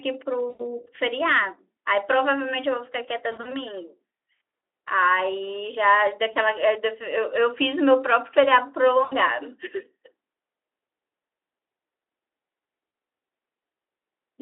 aqui pro feriado. Aí provavelmente eu vou ficar aqui até domingo. Aí já daquela. Eu, eu eu fiz o meu próprio feriado prolongado.